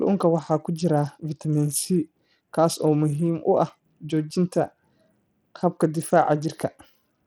Kalluunka waxaa ku jira fitamiin C, kaas oo muhiim u ah xoojinta habka difaaca jirka.